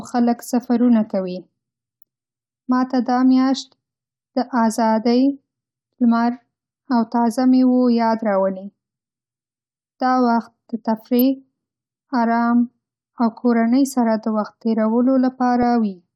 خلک سفرونه کوي. ما ته دا میاشت د آزادي، لمر، او تازه میوو یاد راولي. دا وخت د تفریح، آرام او کورنۍ سره د وخت تېرولو لپاره وي.